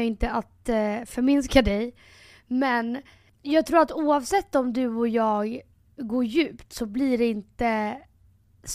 jag inte att äh, förminska dig, men jag tror att oavsett om du och jag går djupt så blir det inte